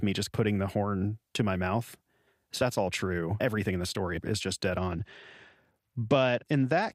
me just putting the horn to my mouth. So that's all true. Everything in the story is just dead on. But in that